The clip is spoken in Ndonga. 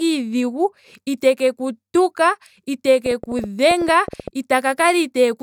iidhigu. iteke ku tuka. iteke ku dhenga. ita ka kala iteeku